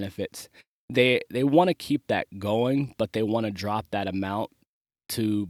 benefits. They they want to keep that going, but they want to drop that amount to